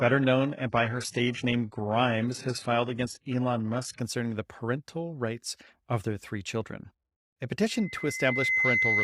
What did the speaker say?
better known by her stage name Grimes, has filed against Elon Musk concerning the parental rights of their three children. A petition to establish parental